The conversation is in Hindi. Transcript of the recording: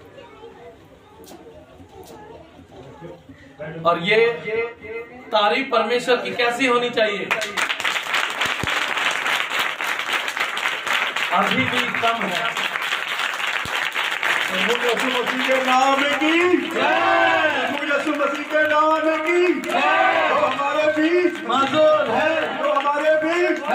और ये तारीफ परमेश्वर की कैसी होनी चाहिए अभी भी कम है तो के नाम की जय है जो हमारे है